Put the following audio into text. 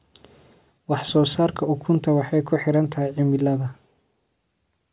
Wax soo saarka ukunta waxay ku xiran tahay cimilada.